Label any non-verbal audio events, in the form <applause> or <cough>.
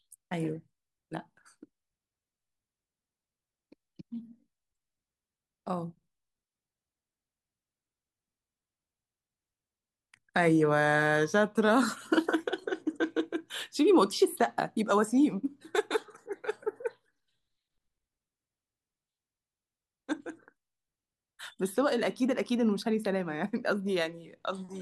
أيوه لأ اه أيوه شاطرة <laughs> شيلي ما قلتيش السقة يبقى وسيم بس هو الأكيد الأكيد إنه مش هاني سلامة يعني <laughs> قصدي يعني قصدي